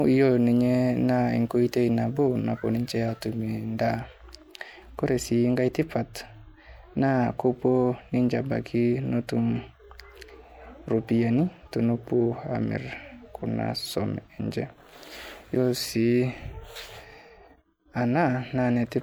yuolo ninyee naa koitoi nabo ninche aatume ndaa, koree sii nkae tipat naa kupuo ninche abaki netum ropiyiani tenepuo amir kuna swom enche. Yuolo sii ana naa netipat